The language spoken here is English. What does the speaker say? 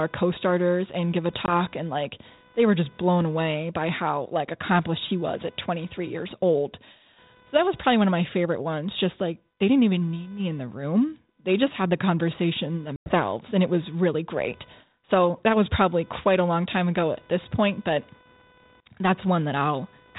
our co-starters and give a talk and like they were just blown away by how like accomplished he was at 23 years old. So that was probably one of my favorite ones. Just like they didn't even need me in the room. They just had the conversation themselves and it was really great. So that was probably quite a long time ago at this point, but that's one that I'll